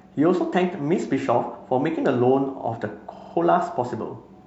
he also thanked Miss Bishop for making the loan of the koalas possible